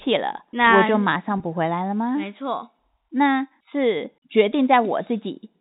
气了，那我就马上补回来了吗？没错，那是决定在我自己，